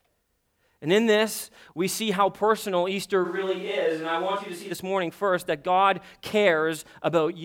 And in this, we see how personal Easter really is. And I want you to see this morning first that God cares about